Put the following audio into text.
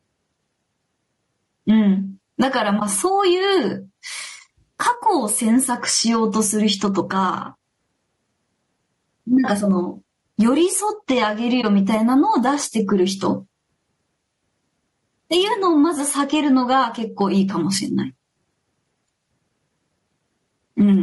うん。だからまあ、そういう過去を詮索しようとする人とか、なんかその、寄り添ってあげるよみたいなのを出してくる人っていうのをまず避けるのが結構いいかもしれない。う